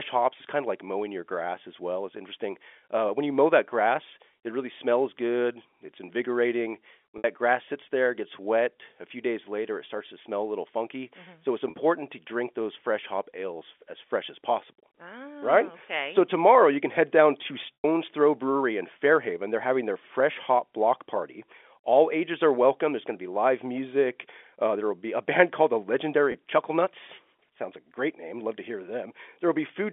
hops is kind of like mowing your grass as well. It's interesting. Uh, when you mow that grass, it really smells good. It's invigorating. When that grass sits there, gets wet, a few days later, it starts to smell a little funky. Mm-hmm. So it's important to drink those fresh hop ales as fresh as possible. Oh, right? Okay. So tomorrow, you can head down to Stone's Throw Brewery in Fairhaven. They're having their fresh hop block party. All ages are welcome. There's going to be live music. Uh, there will be a band called the Legendary Chuckle Nuts. Sounds a great name. Love to hear them. There will be food